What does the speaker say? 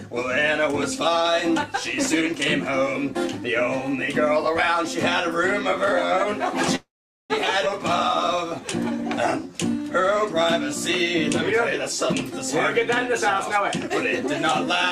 Well, Anna was fine. She soon came home. The only girl around. She had a room of her own. She had hope of her privacy. Let me tell you, that's something that's hard to get that in this house, now eh? But it did not last,